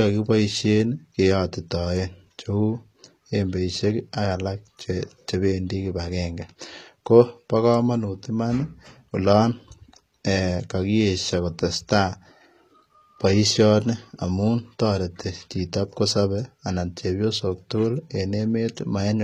kakibaisheen keyatitaen che embeisheek ak alaak chebendii kibangengei ko bo kamanut imaan ka kiesha kotestai boisioni amuun taretii chitoo nan pkosapei anan chepyosook tugul en emeet ii ma en